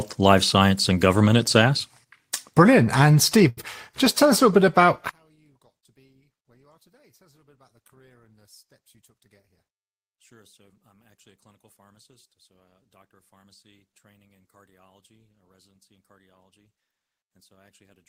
Life Science, and Government at SAS. Brilliant. And Steve, just tell us a little bit about how you got to be where you are today. Tell us a little bit about the career and the steps you took to get here. Sure. So I'm actually a clinical pharmacist, so a doctor of pharmacy, training in cardiology, a residency in cardiology. And so I actually had a joint